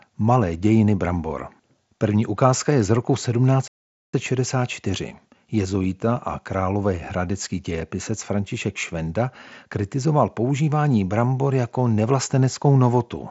Malé dějiny brambor. První ukázka je z roku 1764. Jezuita a králové hradecký dějepisec František Švenda kritizoval používání brambor jako nevlasteneckou novotu.